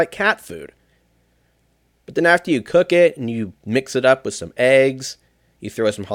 like cat food. But then after you cook it and you mix it up with some eggs, you throw some